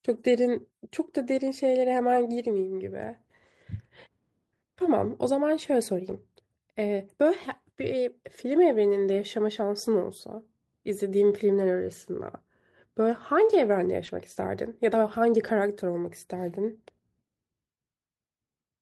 Çok derin, çok da derin şeylere hemen girmeyeyim gibi. Tamam, o zaman şöyle sorayım. Ee, böyle he- bir film evreninde yaşama şansın olsa, izlediğim filmler arasında. Böyle hangi evrende yaşamak isterdin? Ya da hangi karakter olmak isterdin?